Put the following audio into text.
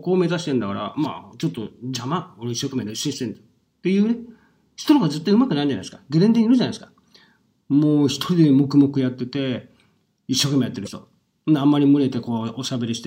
こを目指してんだから、まあ、ちょっと邪魔。俺一生懸命練習してんだ。っていうね、人の方が絶対上手くないんじゃないですか。ゲレンデにいるじゃないですか。もう一人で黙々やってて、一生懸命やってる人。あんまり群れてこうおしゃべりし